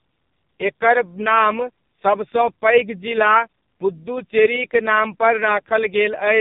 एकर नाम सबसँ पैघ जिला पुद्दुचेरीक नामपर राखल गेल